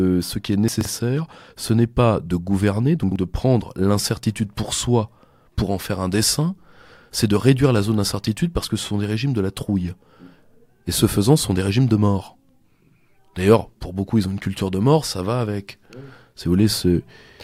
le, ce qui est nécessaire, ce n'est pas de gouverner, donc de prendre l'incertitude pour soi pour en faire un dessin, c'est de réduire la zone d'incertitude parce que ce sont des régimes de la trouille. Et ce faisant, ce sont des régimes de mort. D'ailleurs, pour beaucoup, ils ont une culture de mort, ça va avec. Si vous